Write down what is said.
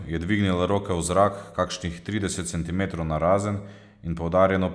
je dvignila roke v zrak kakšnih trideset centimetrov narazen in poudarjeno